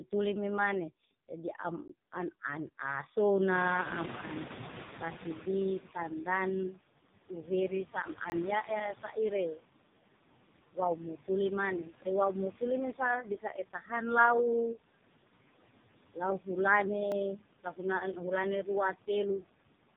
Mutuli memane jaji am an an ahsuna, am an kasibitan tandan uheri saem anyaa saire waumutuli mane gewaw mutuli mesa bisa etahanlau, lau hulane, lahuna an hulane ru ruatelu.